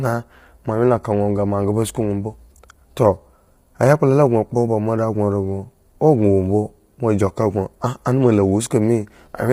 nha moawyen lo ka ŋwo moa ghba sko ŋwo mbo toh ayakpla la go kpo la moare gŋo ran gŋo obm wo mbo mo chin ka gŋo anum hi la wo usku him